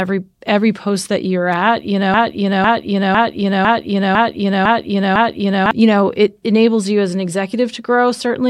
every every post that you're at, you know, you know, it enables you as an executive to grow certainly,